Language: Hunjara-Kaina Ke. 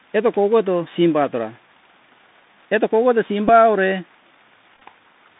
eto kogoto simba tora eto kogoto simba oure